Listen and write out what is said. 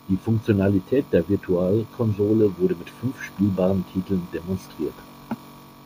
Die Funktionalität der Virtual Console wurde mit fünf spielbaren Titeln demonstriert.